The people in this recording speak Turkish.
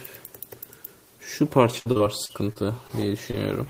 Şu parçada var sıkıntı diye düşünüyorum.